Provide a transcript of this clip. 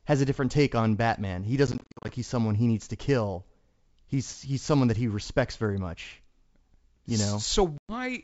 has a different take on Batman. He doesn't feel like he's someone he needs to kill. He's he's someone that he respects very much. You know. So why